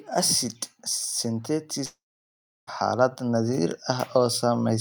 acid synthetase xaalad naadir ah oo saamaysa